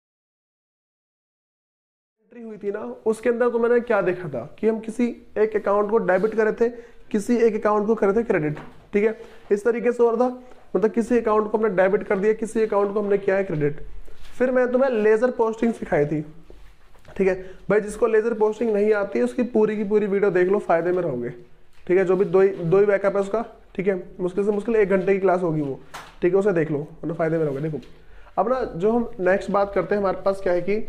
ठीक है जो तुम्हारी जर्नल एंट्री हुई थी ना उसके अंदर तुमने तो क्या देखा था कि हम किसी एक अकाउंट को डेबिट करे थे किसी एक अकाउंट को करे थे क्रेडिट ठीक है इस तरीके से हो रहा था मतलब किसी अकाउंट को हमने डेबिट कर दिया किसी अकाउंट को हमने किया है क्रेडिट फिर मैं तुम्हें लेज़र पोस्टिंग सिखाई थी ठीक है भाई जिसको लेज़र पोस्टिंग नहीं आती है उसकी पूरी की पूरी वीडियो देख लो फायदे में रहोगे ठीक है जो भी दो ही दो ही बैकअप है उसका ठीक है मुश्किल से मुश्किल एक घंटे की क्लास होगी वो ठीक है उसे देख लो मतलब फायदे में रहोगे देखो अब ना जो हम नेक्स्ट बात करते हैं हमारे पास क्या है कि